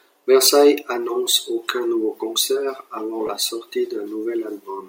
Versailles annonce aucun nouveau concert avant la sortie d'un nouvel album.